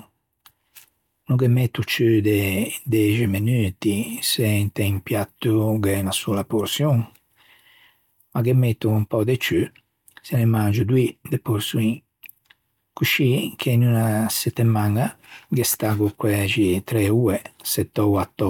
No ghe metto ciù de dexe menuti se inte un piato gh'é unna sola porçion ma ghe metto un pö ciù se ne mangio doî de porçioin, coscì che in unna settemaña ghe staggo quæxi træ oe settou à